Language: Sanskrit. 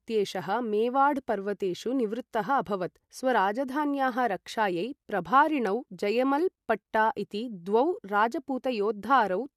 इत्येषः मेवाढ् पर्वतेषु निवृत्तः अभवत्, स्वराजधान्याः रक्षायै प्रभारिणौ जयमल् पट्टा इति द्वौ राजपूतयोद्धारौ